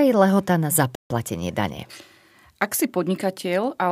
je lehota na zaplatenie dane? Ak si podnikateľ